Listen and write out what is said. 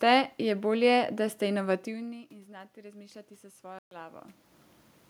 ste, je bolje, da ste inovativni in znate razmišljati s svojo glavo.